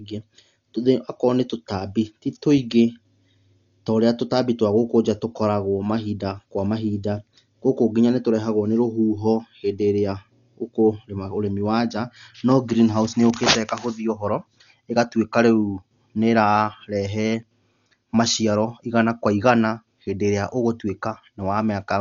mĩingĩ. Tũge akorwo nĩ tũtambi, ti twĩingĩ ta ũrĩa tũtambi twa gũkũ nja tũkoragwo mahinda kwa mahinda. Gũkũ nginya nĩtũrehagũo nĩ rũhuho, hĩndĩ-ĩrĩa ũkũrĩma ũrĩmi wa nja, no green house nĩyũkĩte ĩkahũthia ũhoro, ĩgatuĩka rĩu nĩrarehe maciaro igana kwa igana, hĩndĩ-ĩrĩa ũgũtuĩka nĩwamĩaka